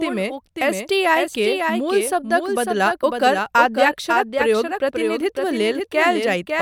उक्तिमे STI. क मूल शब्दक बदला ओकर आद्याक्षरक प्रयोग प्रतिनिधित्व लेल